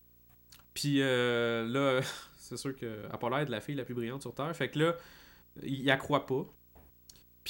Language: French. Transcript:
Puis là, c'est sûr qu'elle a pas l'air de la fille la plus brillante sur Terre. Fait que là, il la croit pas. Puis